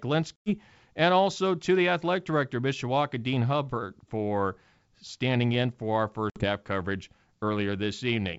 Heklinski, and also to the athletic director Mishawaka, Dean Huppert, for standing in for our first half coverage earlier this evening.